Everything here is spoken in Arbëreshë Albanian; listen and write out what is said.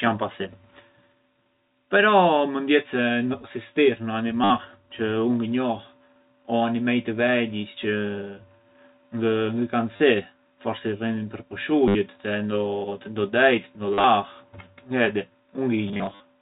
janë pa sy, pero mënd jet se sistir ndo animall çë u’ ngë njoh o animej të vegjij çë ngë kanë sy, forsi rrinë përposh ujët o te ndo dejt, ndo lagh, ngë e di, u ngë i njoh.